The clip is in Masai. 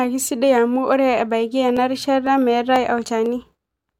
kisidai amu ore ebaiki enarishata metaa olchani.